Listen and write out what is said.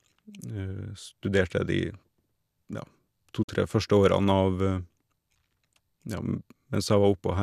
Studert det de, ja, to tre første årene av ja mb mens jeg var oppå